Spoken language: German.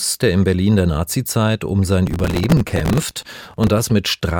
der in Berlin der Nazizeit um sein Überleben kämpft und das mit